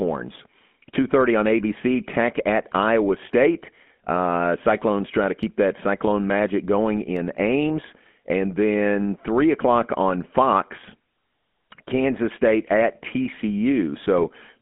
Longhorns. 2.30 on ABC, Tech at Iowa State. Uh, Cyclones try to keep that Cyclone magic going in Ames. And then 3 o'clock on Fox, Kansas State at TCU. So